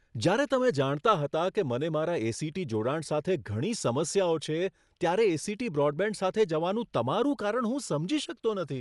જ્યારે તમે જાણતા હતા કે મને મારા એ.સી.ટી. જોડાણ સાથે ઘણી સમસ્યાઓ છે, ત્યારે એ.સી.ટી. બ્રોડબેન્ડ સાથે જવાનું તમારું કારણ હું સમજી શકતો નથી.